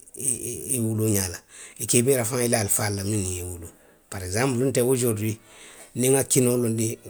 i, i. i wuluuňaa la. I ka i miira faŋ i la alifaalula minnu ye i wuluu. pari ekisanpulu nte, oosoridiwi, niŋ nŋa kinoo loondi